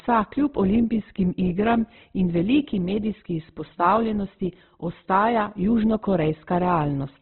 mesa kljub olimpijskim igram in veliki medijski izpostavljenosti ostaja južnokorejska realnost.